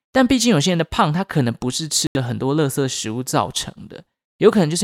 但毕竟有些人的胖，他可能不是吃了很多垃圾食物造成的，有可能就是